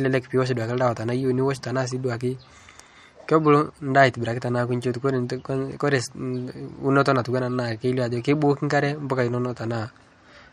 kelelk piwosh duake ldawa tanaa iyeu niwosh tanaa sii duake kebulu ndaa aitibiraki tanaaku nchi etuu kore unotoo natuwana ana naa keilio ajo keibooki nkare mpuka inono tanaa